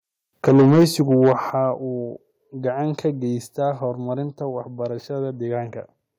Kalluumaysigu waxa uu gacan ka geystaa horumarinta waxbarashada deegaanka.